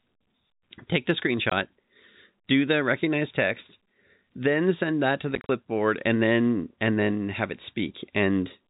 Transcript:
take the screenshot, do the recognize text, then send that to the clipboard, and then and then have it speak and